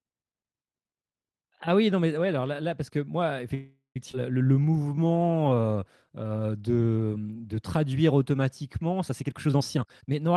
Ah oui, non, mais ouais, alors là, là, parce que moi, effectivement, le, le mouvement euh, euh, de, de traduire automatiquement, ça, c'est quelque chose d'ancien. Mais normalement,